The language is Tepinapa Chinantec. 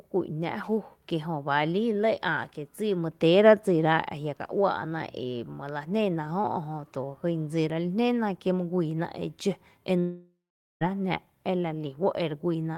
kú’n jná’ jú ejöba líi lɇ e ä’ kie’ dsi my teerá’ dsírá’ ajia ka ‘uaa’na emy la jné náá’ kö’jö jyn dsirá’ dseli jnéna kí my guíiná dxó enɇ rá’ jná’ ela relí juó’ ere guíináa’